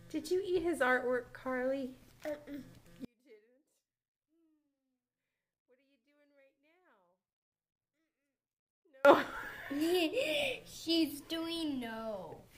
Did you eat his artwork, Carly? Uh-uh. You didn't? Hmm. What are you doing right now? Mm -mm. No. She's doing no.